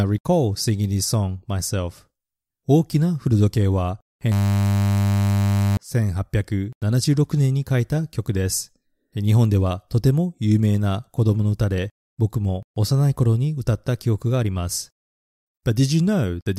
I recall singing this song myself. 大きな古時計はヘ1876年に書いた曲です。日本ではとても有名な子供の歌で、僕も幼い頃に歌った記憶があります。But did you know that